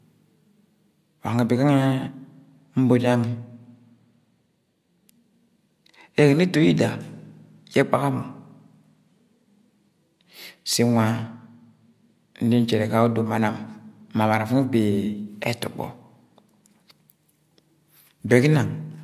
wa ngẹ bee gange yẹ nbo jangẹ, ẹgọnẹ eto yida yẹ ẹgbaga mọ si nwa nji nchẹrẹ gayẹ odo ma nam nmamara nfi nkpi ẹtọgbọ, bẹ ginang